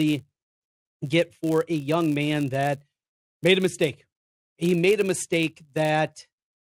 get for a young man that made a mistake, he made a mistake that